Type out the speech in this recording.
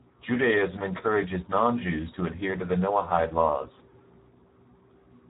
Judaism encourages non-Jews to adhere to the Noahide Laws.